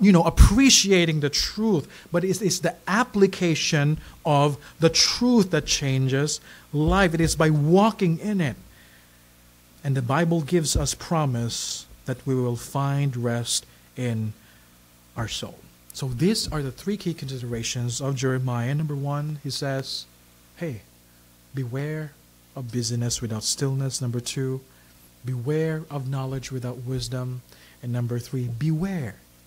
you know appreciating the truth, but it's, it's the application of the truth that changes life. It is by walking in it. And the Bible gives us promise that we will find rest in our soul. So these are the three key considerations of Jeremiah. Number one, he says, Hey, beware of busyness without stillness. Number two, beware of knowledge without wisdom. And number three, beware